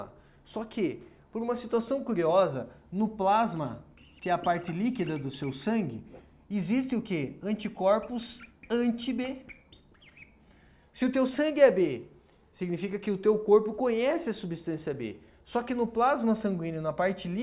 A. Só que, por uma situação curiosa, no plasma, que é a parte líquida do seu sangue, existe o quê? Anticorpos anti-B. Se o teu sangue é B, significa que o teu corpo conhece a substância B. Só que no plasma sanguíneo, na parte